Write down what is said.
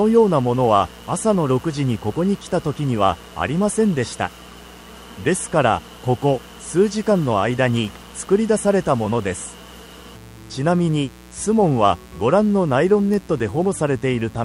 のようなものは朝の6時にここに来た時にはありませんでした。ですから、ここ数時間の間に作り出されたものです。ちなみに、スモンはご覧のナイロンネットで保護されているた